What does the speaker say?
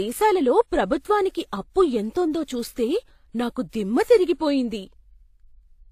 దేశాలలో ప్రభుత్వానికి అప్పు ఎంతుందో చూస్తే నాకు దిమ్మ దిరిగిపోయింది!